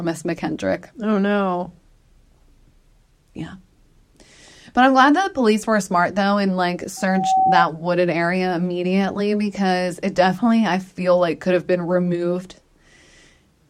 Thomas McKendrick. Oh no. Yeah. But I'm glad that the police were smart though and like searched that wooded area immediately because it definitely I feel like could have been removed